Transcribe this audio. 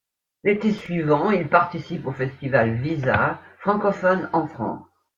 L’été suivant, il participe au festival Visa Francophone en France.